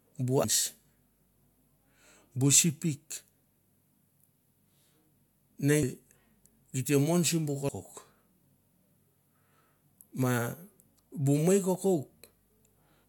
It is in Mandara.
bu highlands bu sepik nr gite man korot kakauk, ma bu mei kokouk